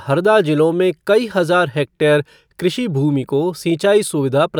हरदा जिलों में कई हजार हेक्टेयर कृषि भूमि को सिंचाई सुविधा